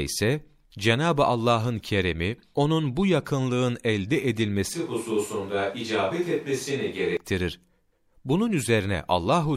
Öyleyse Cenab-ı Allah'ın keremi onun bu yakınlığın elde edilmesi hususunda icabet etmesini gerektirir. Bunun üzerine Allahu